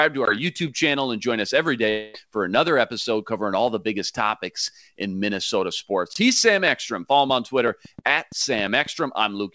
to our YouTube channel and join us every day for another episode covering all the biggest topics in Minnesota sports. He's Sam Ekstrom. Follow him on Twitter at Sam Ekstrom. I'm Luke